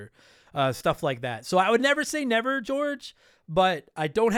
or uh, stuff like that. So I would never say never, George, but I don't